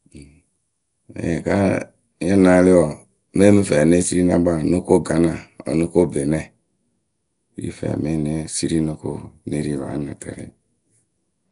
mee ŋ́ kpǝ we ŋ́ maỳǝ mee mɨ fɛɛwǝ ne siri na kpaa no ko gana wǝ́ no ko benɛ. wɨ ri fɛɛ ne siri no ko ne ri paa na tɛlɩ